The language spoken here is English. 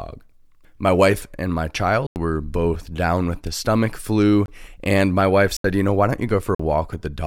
My wife and my child were both down with the stomach flu, and my wife said, You know, why don't you go for a walk with the